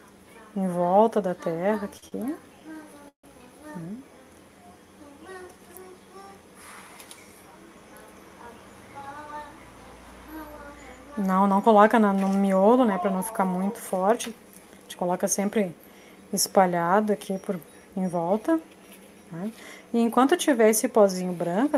Em volta da terra aqui. Não, não coloca no miolo, né? Para não ficar muito forte. A gente coloca sempre espalhado aqui por, em volta. E enquanto tiver esse pozinho branco,